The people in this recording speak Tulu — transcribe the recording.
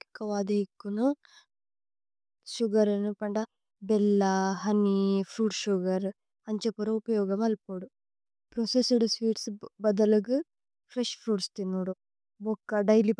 കികവദി ഇക്കുനു സുഗര് അനു പന്ദ ബേല്ല ഹോനേയ് ഫ്രുഇത്। സുഗര് അന്ഛ പുര ഉപയോഗ മല്പോദു പ്രോചേസ്സേദ് സ്വീത്സ്। ബദലഗു ഫ്രേശ് ഫ്രുഇത്സ് ഥിന്നോദു ഭോക്ക ദൈല്യ്।